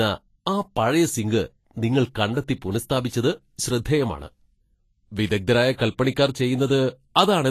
ആ പഴയ സിങ്ക് നിങ്ങൾ കണ്ടെത്തി പുനഃസ്ഥാപിച്ചത് ശ്രദ്ധേയമാണ്. വിദഗ്ധരായ കൽപ്പണിക്കാർ ചെയ്യുന്നത് അതാണ്